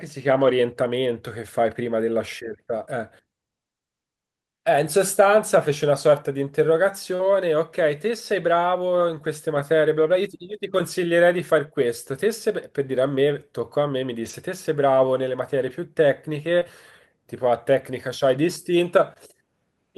che si chiama orientamento che fai prima della scelta? Eh, eh, in sostanza fece una sorta di interrogazione, ok, te sei bravo in queste materie, bla bla, io ti, io ti consiglierei di fare questo, te sei, bra- per dire a me, toccò a me, mi disse, te sei bravo nelle materie più tecniche, tipo la tecnica c'hai distinta,